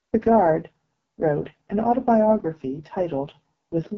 Bigard wrote an autobiography entitled "With